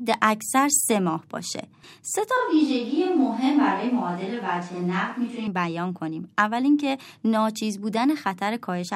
اکثر سه ماه باشه سه تا ویژگی مهم برای معادل وجه نقد میتونیم بیان کنیم اول اینکه ناچیز بودن خطر کاهش